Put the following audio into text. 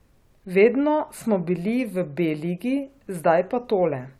Vedno smo bili v B ligi, zdaj pa tole.